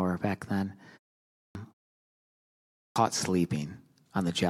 back then. Um, caught sleeping on the